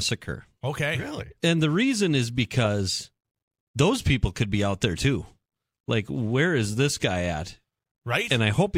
Massacre. Okay. Really? And the reason is because those people could be out there too. Like, where is this guy at? Right. And I hope